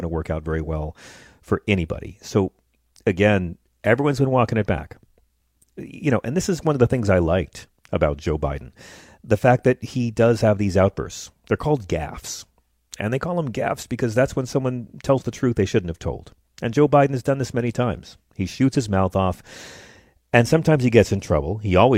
to work out very well for anybody. So again, everyone's been walking it back. You know, and this is one of the things I liked about Joe Biden. The fact that he does have these outbursts. They're called gaffes. And they call them gaffes because that's when someone tells the truth they shouldn't have told. And Joe Biden has done this many times. He shoots his mouth off, and sometimes he gets in trouble. He always